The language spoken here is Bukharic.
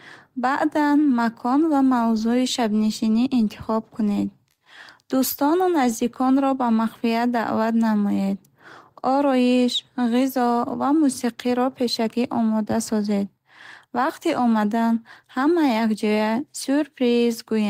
Баъдан, макон ва мавзӯи шабнишинӣ интихоб кунед. Дӯстону наздиконро ба махфият даъват намоед. Ороиш, ғизо ва мусиқиро пешакӣ омода созед. Вақти омадан, ҳама якҷоя сюрприз